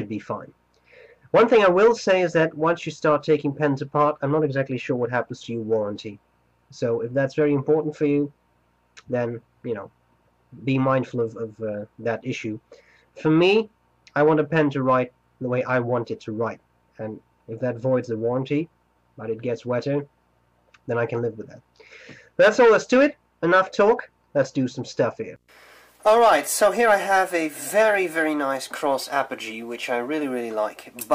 be fine. One thing I will say is that once you start taking pens apart, I'm not exactly sure what happens to your warranty. So if that's very important for you, then, you know, be mindful of, of uh, that issue. For me, I want a pen to write the way I want it to write. And if that voids the warranty, but it gets wetter, then I can live with that. That's all. Let's do it. Enough talk. Let's do some stuff here. Alright, so here I have a very, very nice cross apogee, which I really, really like.